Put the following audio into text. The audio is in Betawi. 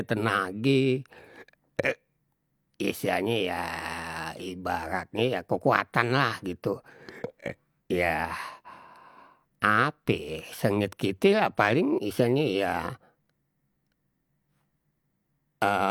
tenage istilahnye ya ibaratnye ya kekuatan lah gitu, yah ape ye, seinget kite ya paling istilahnye ya